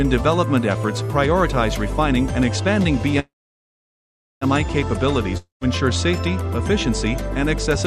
and development efforts prioritize refining and expanding BMI capabilities ensure safety, efficiency, and